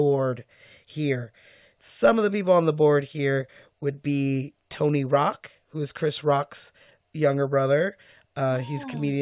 board here. Some of the people on the board here would be Tony Rock, who is Chris Rock's younger brother, uh, he's a oh. comedian